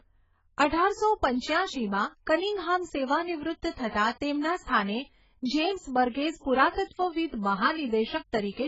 અઢારસો પંચ્યાશીમાં કનિંઘહામ સેવાનિવૃત્ત થતાં તેમના સ્થાને જેમ્સ બર્ગેસ પુરાતત્ત્વવિદ મહાનિદેશક તરીકે